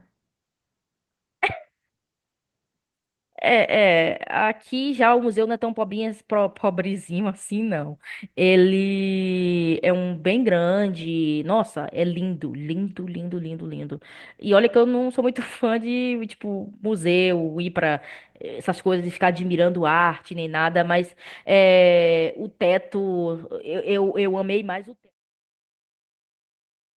É, é, aqui já o museu não é tão pobrinha- pro- pobrezinho assim, não. Ele é um bem grande. Nossa, é lindo, lindo, lindo, lindo, lindo. E olha que eu não sou muito fã de, tipo, museu, ir pra eh, essas coisas e ficar admirando arte nem nada, mas é, o teto, eu, eu, eu amei mais o teto do museu do que mais do que qualquer coisa, porque você